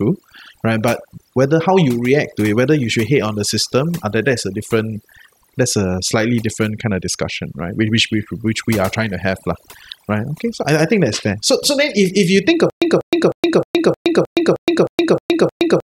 true, right? But whether how you react to it, whether you should hate on the system, uh, that that's a different that's a slightly different kind of discussion, right? Which which which, which we are trying to have, lah. Right? Okay, so I, I think that's fair. So so then if, if you think about